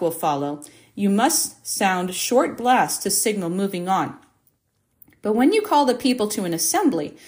will follow. You must sound short blasts to signal moving on. But when you call the people to an assembly,